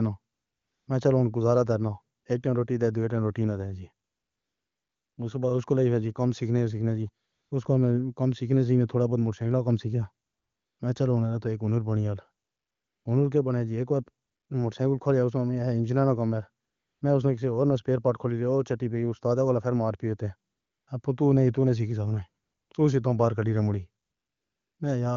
نہ۔ میں چلو ہوں گزارتا ہے نہ اک ٹن روٹی دیندے ہیں۔ روٹی نہ دے جی۔ اس کے بعد اس کو لے جی کم سیکھنے سیکھنے جی اس کو کم سیکھنے سے تھوڑا بہت کم سیکھا۔ میں چلو تو اک نوکر بنایا اور ان کے بنائے جی اک بار موٹرسائیکل کا انجینیئر کا کام ہے۔ میں اس نے کسی اور نے سپیئر پارٹ خریدا اور چاٹی پے استاد والا فرمار پیا تھا۔ اب تو نہیں تو نے سیکھا ہے۔ سن سے تو باہر کھڑی رمنی۔ میں یار